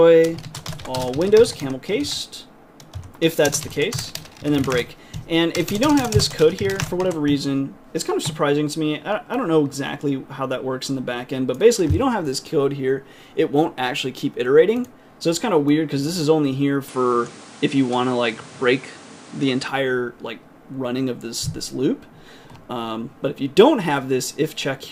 all windows camel cased if that's the case and then break and if you don't have this code here, for whatever reason, it's kind of surprising to me. I, I don't know exactly how that works in the back end, but basically if you don't have this code here, it won't actually keep iterating. So it's kind of weird because this is only here for if you want to like break the entire like running of this, this loop. Um, but if you don't have this if check